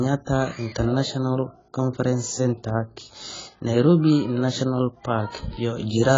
Kenyatta International Conference Centre (KICC), Nairobi National Park, iyo Giraffe